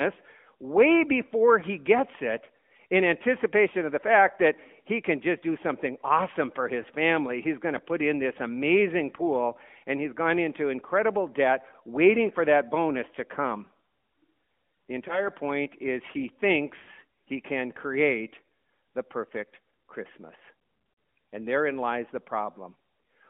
way before he gets it in anticipation of the fact that he can just do something awesome for his family. He's going to put in this amazing pool, and he's gone into incredible debt waiting for that bonus to come. The entire point is he thinks he can create the perfect Christmas. And therein lies the problem.